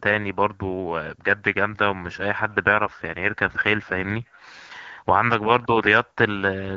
تاني برضو بجد جامدة ومش أي حد بيعرف يعني يركب خيل فاهمني وعندك برضو رياضة ال-